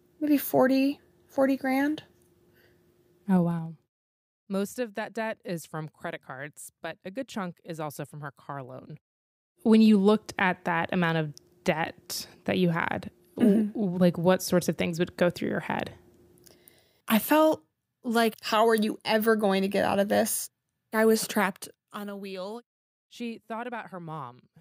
maybe 40 40 grand. Oh, wow. Most of that debt is from credit cards, but a good chunk is also from her car loan. When you looked at that amount of debt that you had, mm-hmm. like what sorts of things would go through your head? I felt like, how are you ever going to get out of this? I was trapped on a wheel. She thought about her mom,